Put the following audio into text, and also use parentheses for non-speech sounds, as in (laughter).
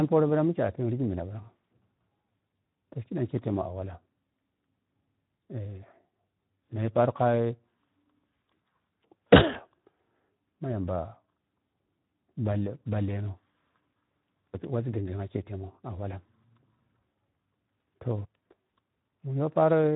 pooro bhirag mikye a bherigi minna bha toh kiɗam ke temmun a walla eh na yi paaroka (noise) ma yamba phalle bhallemun mati wasii ghenghema kei anghe walla toh mani to bharoi